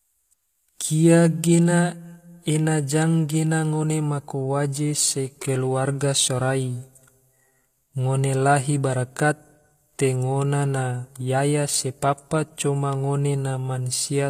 Kia gena, ena jang gena ngone maku waje se keluarga sorai, ngone lahi barakat te ona na yaya se papa, coma ngone na mansia